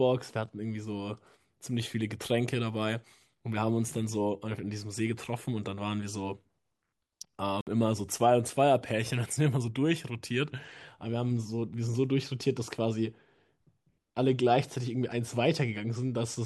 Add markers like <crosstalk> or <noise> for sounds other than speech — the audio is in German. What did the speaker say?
wir hatten irgendwie so ziemlich viele Getränke dabei und wir haben uns dann so in diesem See getroffen und dann waren wir so ähm, immer so Zwei- und Zweierpärchen, <laughs> dann sind wir immer so durchrotiert. Aber wir haben so, wir sind so durchrotiert, dass quasi alle gleichzeitig irgendwie eins weitergegangen sind, dass es